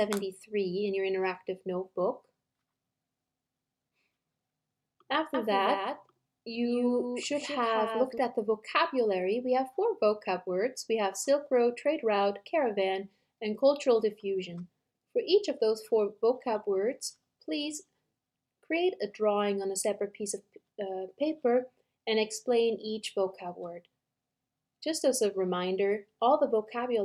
173 in your interactive notebook. After that, you should have looked at the vocabulary. We have four vocab words. We have Silk Road, Trade Route, Caravan, and Cultural Diffusion. For each of those four vocab words, please create a drawing on a separate piece of uh, paper and explain each vocab word. Just as a reminder, all the vocabulary